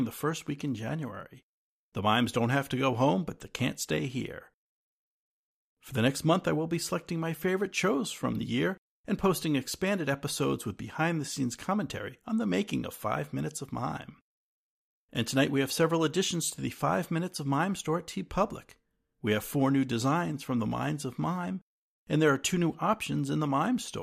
the first week in January. The mimes don't have to go home, but they can't stay here. For the next month, I will be selecting my favorite shows from the year and posting expanded episodes with behind the scenes commentary on the making of Five Minutes of Mime. And tonight we have several additions to the Five Minutes of Mime store at TeePublic. We have four new designs from the Minds of Mime and there are two new options in the Mime store.